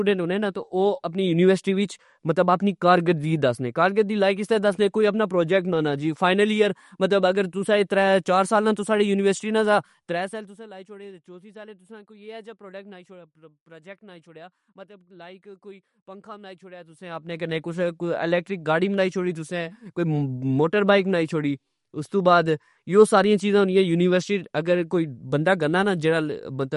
سٹوڈنٹ ہونے نا او اپنی یونیورسٹی وچ مطلب اپنی کارکردگی دسنے کارکردگی لائک کسطرع دسنے کوئی اپنا پروجیکٹ بنانا جی فائنل ایئراگر تسا ترہ چار سال نا تسا نی یونیورسٹی نا سا ترہ سال تسالائی شوچے تہ چوتھے سال تسا ایہ جا پروجیکٹ بنائی چھوڑیا مطلب لائک کوئی پنجھا بنائی چھوڑیا ,کوئی ایلیکٹرک گاڑی بنائی چھوری تسا کوئی موٹربائک بنائی چھوڑی .استو بعد یو ساریاں چیزاں ہونیا یونیورسٹی اگر کوئی بندا گنا نا جیڑا